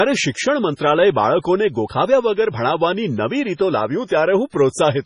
જ્યારે શિક્ષણ મંત્રાલય બાળકોને ગોખાવ્યા વગર ભણાવવાની નવી રીતો લાવ્યું ત્યારે હું પ્રોત્સાહિત